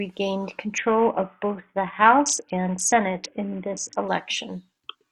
regained control of both the House and Senate in this election.